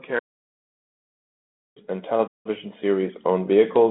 characters and television series own vehicles